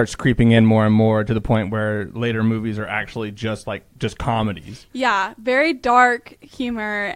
starts creeping in more and more to the point where later movies are actually just like just comedies. Yeah, very dark humor